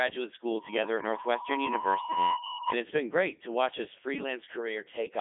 graduate school together at Northwestern University, and it's been great to watch his freelance career take